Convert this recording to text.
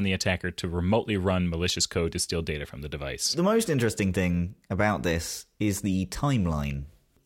the attacker to remotely run malicious code to steal data from the device. The most interesting thing about this is the timeline.